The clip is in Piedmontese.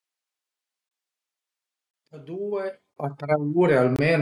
Da due a tre ure almenu